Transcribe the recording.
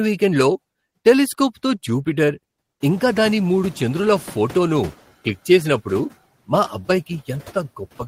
వీకెండ్లో టెలిస్కోప్తో జూపిటర్, ఇంకా దాని మూడు చంద్రుల ఫోటోను క్లిక్ చేసినప్పుడు మా అబ్బాయికి ఎంత గొప్పగా